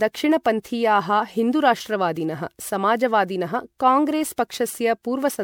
दक्षिणपन्थीयाः हिन्दु राष्ट्रवादिनः, समाजवादिनः, काङ्ग्रेस् पक्षस्य